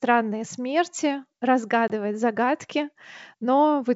странные смерти, разгадывать загадки, но в